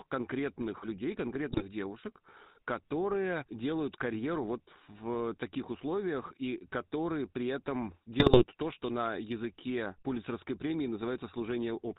конкретных людей, конкретных девушек, которые делают карьеру вот в таких условиях и которые при этом делают то, что на языке Пулицерской премии называется служение